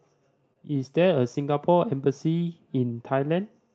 is there a Singapore Embassy in Thailand